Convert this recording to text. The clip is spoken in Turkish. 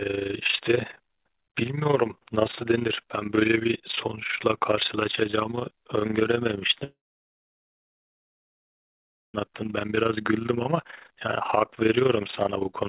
e, işte Bilmiyorum nasıl denir. Ben böyle bir sonuçla karşılaşacağımı öngörememiştim. anlattın. Ben biraz güldüm ama yani hak veriyorum sana bu